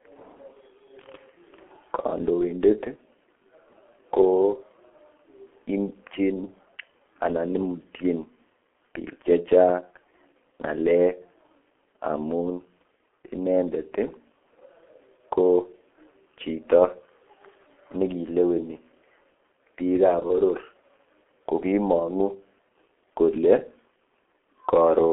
Kandoindet ko ipchin anan imutchin biik che chang ng'alek amun inendet ko chito nekileweni biik ap boror kokimongu kole karon